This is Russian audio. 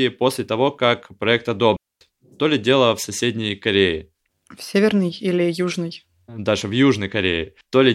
после того, как проект одобрят. То ли дело в соседней Корее. В северной или южной? даже в Южной Корее. То ли